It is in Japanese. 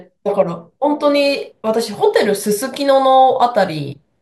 だから、本当に、私、ホテルすすきののあたり